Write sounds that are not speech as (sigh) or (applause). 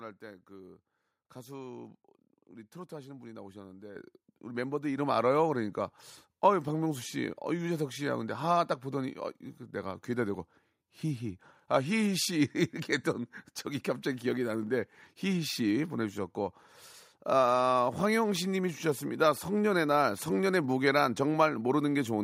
할 때 그 가수 우리 트로트 하시는 분이 나오셨는데 우리 멤버들 이름 알아요? 그러니까 어 박명수 씨, 어 유재석 씨야. 근데 하 딱 보더니 어, 내가 귀에다 대고 히히 아 히히 씨 (laughs) 이렇게 했던 저기 갑자기 기억이 나는데 히히 씨 보내주셨고 아, 황영씨 님이 주셨습니다. 성년의 날, 성년의 무게란 정말 모르는 게